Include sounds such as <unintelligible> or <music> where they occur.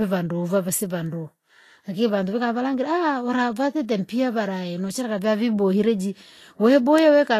vavendu vavesivandu. Niki vantu valakangila <unintelligible> vatu vempi vavibohile weboihileka